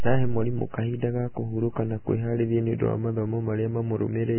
nĩirahe mwarimũ kahinda ga kũhurũka na kwĩharĩrĩria nĩũndũ wa mathomo maria marũmĩrĩire.